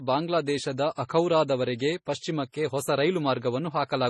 ಬಾಂಗ್ಲಾದೇಶದ ಅಖೌರಾದ ವರೆಗೆ ಪಶ್ಚಿಮಕ್ಕೆ ಹೊಸ ರೈಲು ಮಾರ್ಗವನ್ನು